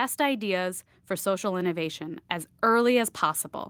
best ideas for social innovation as early as possible